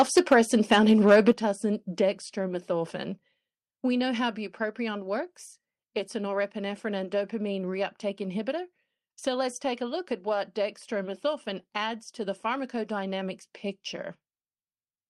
suppressant found in robitussin dextromethorphan. We know how bupropion works. It's a norepinephrine and dopamine reuptake inhibitor. So let's take a look at what dextromethorphan adds to the pharmacodynamics picture.